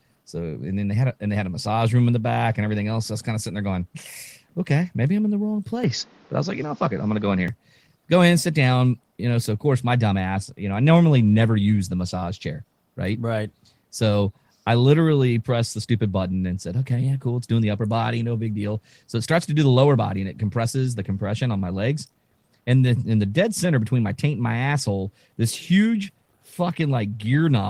So and then they had a, and they had a massage room in the back and everything else. So I was kind of sitting there going, okay, maybe I'm in the wrong place. But I was like, you know, fuck it, I'm gonna go in here, go in, sit down. You know, so of course my dumb ass, you know, I normally never use the massage chair, right? Right. So I literally pressed the stupid button and said, okay, yeah, cool. It's doing the upper body, no big deal. So it starts to do the lower body and it compresses the compression on my legs. And then in the dead center between my taint and my asshole, this huge fucking like gear knob